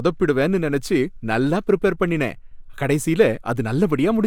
சொதப்பிடுவேன்னு நினைச்சு நல்லா பிரிபேர் பண்ணினேன், கடைசியில அது நல்ல படியா